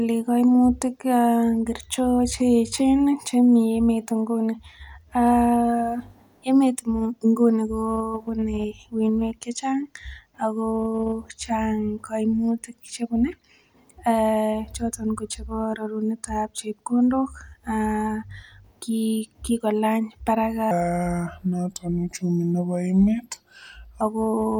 kole kaimutik ngiricho cheechen chemi emet nguni? um emet nguni kobune uinwek chechang ako chang koimutik chebune choton kochebo rorunetab chepkondok, kikolany barak noton uchumi nebo emet ako